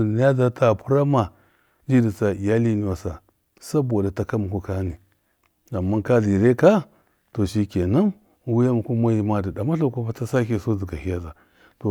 dɨ naya dza ta pira ma ji dɨtsa lyali mwasa saboda taka muku kani amma ka zɨraɨ ka to shikenan, wiya mirku mɔyu madɨ ɗɨmatlau ko ta sakesu dzɨga hiyaza to